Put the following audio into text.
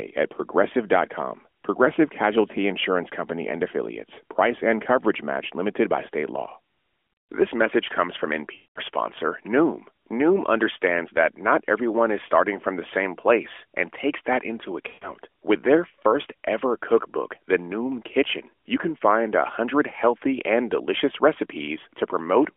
at progressive.com. Progressive Casualty Insurance Company and Affiliates. Price and coverage match limited by state law. This message comes from NPR sponsor Noom. Noom understands that not everyone is starting from the same place and takes that into account. With their first ever cookbook, The Noom Kitchen, you can find a hundred healthy and delicious recipes to promote